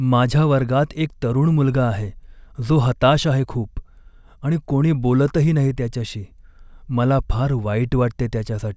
माझ्या वर्गात एक तरुण मुलगा आहे जो हताश आहे खूप आणि कोणी बोलतही नाही त्याच्याशी. मला फार वाईट वाटते त्याच्यासाठी.